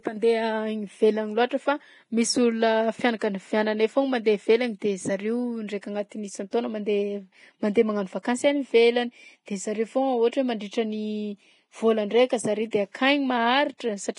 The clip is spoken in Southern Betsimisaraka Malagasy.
mpandeha any ivelany loatra fa misy olona fianankaviànanay foagna mandeha ivelany de zareo indraika agnatin'ny isan-taona mandeha mandeha magnano vakansy any ivelany de zareo foagna ohatra hoe mandritran'ny vôlan-draika zareo de akagny maharitra